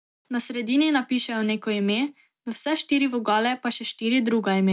Na sredini napišejo neko ime, v vse štiri vogale pa še štiri druga